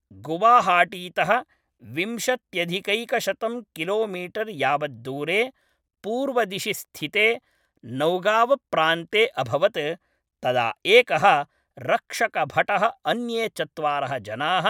गुवाहाटीतः विंशत्यधिकैकशतं किलोमीटर् यावद्दूरे पूर्वदिशि स्थिते नौगावप्रान्ते अभवत्, तदा एकः रक्षकभटः अन्ये चत्वारः जनाः